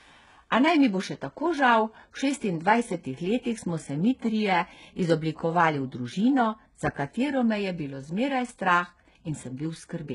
A naj mi bo še tako žal, v šestindvajsetih letih smo se mi trije izoblikovali v družino, za katero me je bilo zmeraj strah in sem bil v skrbeh.